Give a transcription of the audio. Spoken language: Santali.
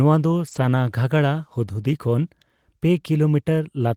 ᱱᱚᱣᱟ ᱫᱚ ᱥᱟᱱᱟᱜᱷᱟᱜᱟᱲᱟ ᱦᱩᱫᱽᱦᱩᱫᱤ ᱠᱷᱚᱱ ᱯᱮ ᱠᱤᱞᱳᱢᱤᱴᱟᱨ ᱞᱟᱛᱟᱨ